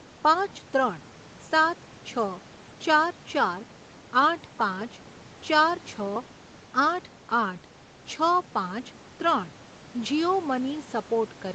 પાંચ ત્રણ સાત છ ચાર ચાર આઠ પાંચ ચાર છ આઠ આઠ છ પાંચ ત્રણ જીઓ મની સપોર્ટ કરે